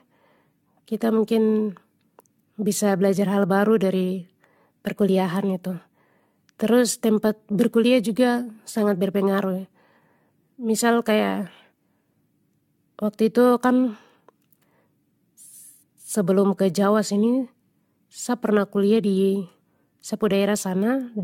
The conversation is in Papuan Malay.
kita mungkin bisa belajar hal baru dari perkuliahan itu terus tempat berkuliah juga sangat berpengaruh, misal kaya, waktu itu sebelum ke jawa sini sa pernah kuliah di, sa pu daerah sana, di